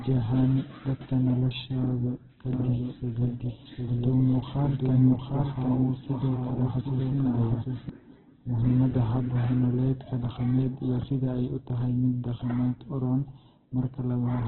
wajahan dadka noloshooda ka dhistay badda. Muuqaalkani waxa uu sidoo kale xasuusinayaa muhiimadda hab-nololeedyada dhaqameed iyo sida ay u tahay mid deegaanka u roon marka la